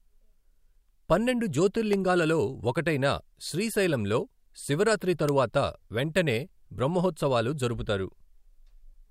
పన్నెండు జ్యోతిర్లింగాలలో ఒకటైన శ్రీశైలంలో శివరాత్రి తరువాత వెంటనే బ్రహ్మోత్సవాలు జరుపుతారు.